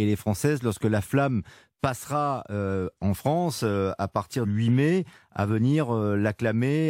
et les Françaises lorsque la flamme passera euh, en France euh, à partir 8 mai à venir euh, l'acclamer,